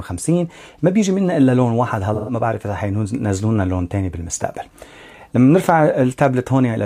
ما بيجي منها الا لون واحد هلا ما بعرف اذا حينزلوا لنا لون ثاني بالمستقبل لما نرفع التابلت هون الى يعني